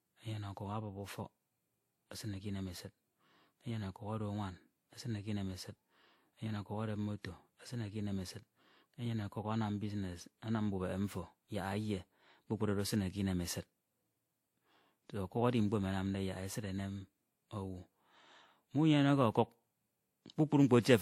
enyene ọkuk abup ufọk, esine k’inem esid, enyene ọkuk odo nwan esine k’inemesid enyene ọkuk anam mbubehe mfo yak eyie, kpukpru oro esine k’inemesid do ọkuk edi mkpo emi anamde yak esid enem owu munyeneke ọkuk, kpukpru mkpo etie